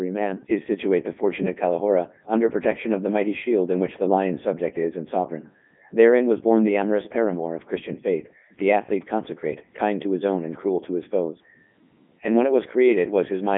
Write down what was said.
man, is situate the fortunate Calahorra, under protection of the mighty shield in which the lion subject is and sovereign. Therein was born the amorous paramour of Christian faith, the athlete consecrate, kind to his own and cruel to his foes. And when it was created, was his mind